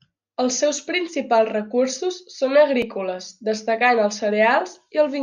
Els seus principals recursos són agrícoles, destacant els cereals i el